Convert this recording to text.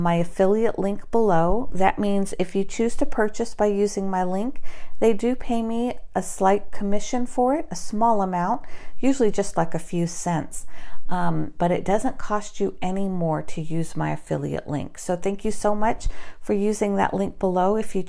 my affiliate link below. That means if you choose to purchase by using my link, they do pay me a slight commission for it, a small amount, usually just like a few cents. Um, but it doesn't cost you any more to use my affiliate link. So thank you so much for using that link below if you